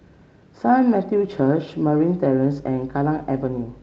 Saint Matthew Church Marine Terrace and Kallang Avenue